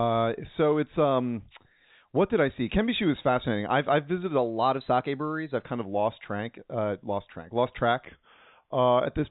Uh, so it's um. What did I see? Kembishi is fascinating. I've, I've visited a lot of sake breweries. I've kind of lost track, uh, lost track, lost track uh, at this